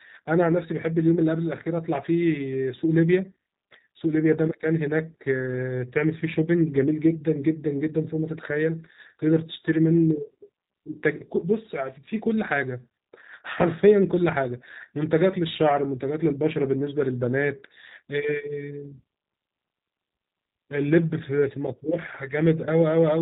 أنا عن نفسي بحب اليوم اللي قبل الأخير أطلع فيه سوق ليبيا سوق ليبيا ده مكان هناك آه، تعمل فيه شوبينج جميل جدا جدا جدا فوق ما تتخيل تقدر تشتري منه منتج ك- بص في كل حاجة حرفيا كل حاجة منتجات للشعر منتجات للبشرة بالنسبة للبنات آه، اللب في في مطروح جامد قوي قوي